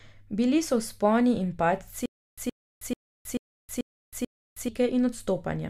Bili so vzponi in padci, razlike in odstopanja.